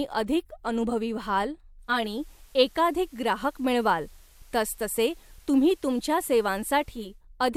अधिक अनुभवी व्हाल आणि एकाधिक ग्राहक मिळवाल, तसतसे तुम्ही तुमच्या सेवांसाठी